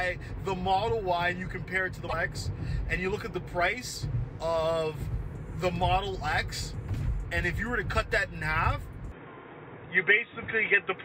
the Model Y and you compare it to the X, and you look at the price of the Model X, and if you were to cut that in half, you basically get the